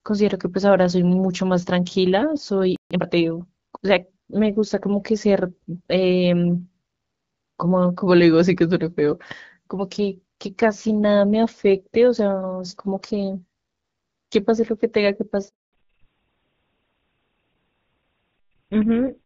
Considero que pues ahora soy mucho más tranquila, soy en parte, o sea, me gusta como que ser, em, como, como le digo, sí que suena feo, como que, que casi nada me afecte, o sea, es como que, que pase lo que tenga que pasar. Ujú.